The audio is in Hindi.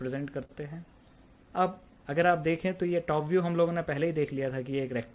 रिप्रेजेंट करते हैं अब अगर आप देखें तो ये टॉप व्यू हम लोगों ने पहले ही देख लिया था कि ये एक